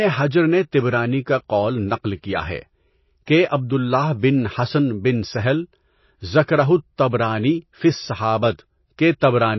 حجر نے طبرانی کا قول نقل کیا ہے کہ عبد اللہ بن حصن بن سهل، "ذَكَرَہُ الطَّبْرَانِي فِي الصَّحَابًة"، کہ طبرانی